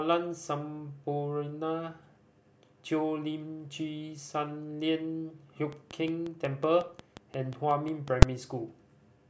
Jalan Sampurna Cheo Lim Chin Sun Lian Hup Keng Temple and Huamin Primary School